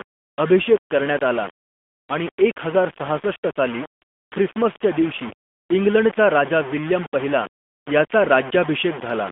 अभिषेक करण्यात आला आणि एक हजार सहासष्ट साली ख्रिसमसच्या दिवशी इंग्लंडचा राजा विल्यम पहिला याचा राज्याभिषेक झाला.